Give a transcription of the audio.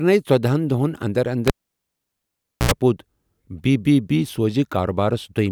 نیہ ژٔدہَن دوہن اندر اندر سپدِ بی بی بی سوزِ كاربارس دویِم